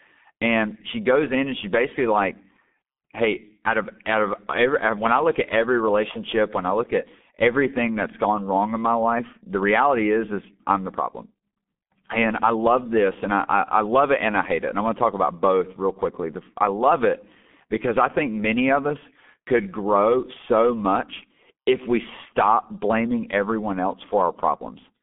And she goes in and she basically like, hey, out of out of every, uh, when I look at every relationship, when I look at everything that's gone wrong in my life, the reality is is I'm the problem. And I love this and I, I love it and I hate it. And I'm going to talk about both real quickly. The, I love it because I think many of us could grow so much if we stop blaming everyone else for our problems.